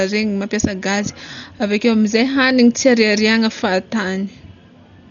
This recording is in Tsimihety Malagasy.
regny mampiasa gazy aveke amizay hagniny tsy ariariagna fahatagny.